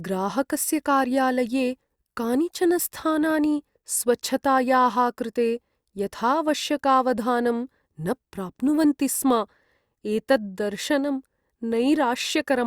ग्राहकस्य कार्यालये कानिचन स्थानानि स्वच्छतायाः कृते यथाऽऽवश्यकावधानं न प्राप्नुवन्ति स्म, एतद्दर्शनं नैराश्यकरम्